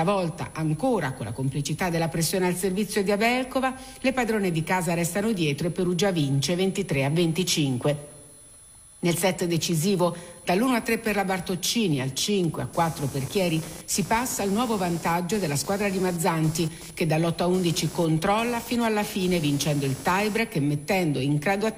volta ancora con la complicità della pressione al servizio di Abelkova, le padrone di casa restano dietro e Perugia vince 23 a 25. Nel set decisivo Dall'1 a 3 per la Bartoccini, al 5 a 4 per Chieri, si passa al nuovo vantaggio della squadra di Mazzanti, che dall'8 a 11 controlla fino alla fine, vincendo il tiebreak e mettendo in graduatoria